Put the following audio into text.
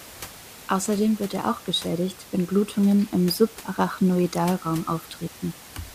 Außerdem wird er auch geschädigt, wenn Blutungen im Subarachnoidalraum auftreten.